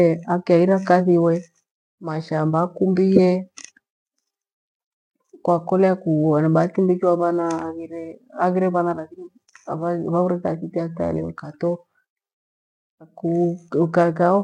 akyahira kathi we mashamba akumbie kwa kolea ni bahatimbichwa vana haghire vana rakina vaure kathi tiya taerewaneka tu ku ukaikaho